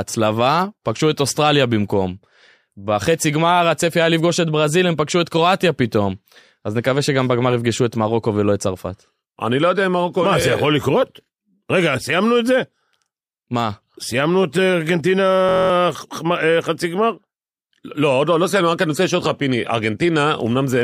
בהצלבה, פגשו את אוסטרליה במקום. בחצי גמר הצפי היה לפגוש את ברזיל, הם פגשו את קרואטיה פתאום. אז נקווה שגם בגמר יפגשו את מרוקו ולא את צרפת. אני לא יודע אם מרוקו... מה, זה יכול לקרות? רגע, סיימנו את זה? מה? סיימנו את ארגנטינה אה, חצי גמר? לא, עוד לא, לא סיימנו, רק אני רוצה לשאול אותך, פיני, ארגנטינה, אמנם זה,